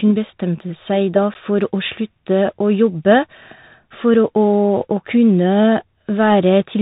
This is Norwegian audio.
hun bestemte seg da for å slutte å jobbe, for å å kunne være